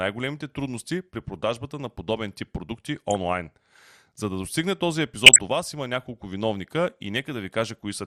най-големите трудности при продажбата на подобен тип продукти онлайн – за да достигне този епизод до вас има няколко виновника и нека да ви кажа кои са